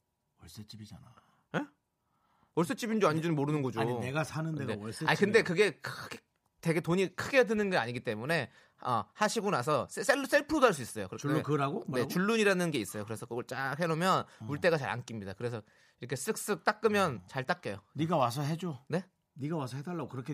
월세집이잖아. 예? 월세집인 줄아닌줄 모르는 거죠. 아니 내가 사는 데가 월세. 아 근데 그게 크게 되게 돈이 크게 드는 게 아니기 때문에 어, 하시고 나서 셀, 로 셀프로도 할 수 있어요. 줄눈 그라고? 네, 네 줄눈이라는 게 있어요. 그래서 그걸 쫙 해놓으면 어. 물때가 잘 안 낍니다. 그래서 이렇게 쓱쓱 닦으면 어. 잘 닦여요. 네가 와서 해줘. 네? 네가 와서 해달라고 그렇게